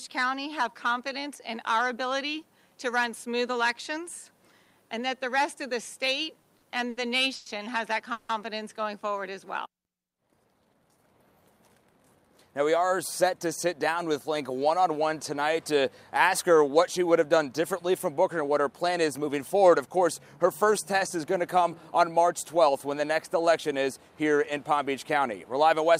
County have confidence in our ability to run smooth elections and that the rest of the state and the nation has that confidence going forward as well. Now, we are set to sit down with Link one on one tonight to ask her what she would have done differently from Bucher and what her plan is moving forward. Of course, her first test is going to come on March 12th when the next election is here in Palm Beach County. We're live in West